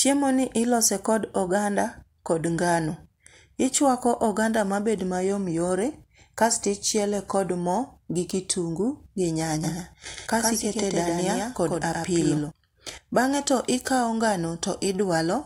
Chiemo ni ilose kod oganda kod ngano. Ichuako oganda mabed yom yore kastichiele kod mo gi kitungu gi nyanya, kastiketo dhania kod apilo. Bange to ikao ngano to idualo.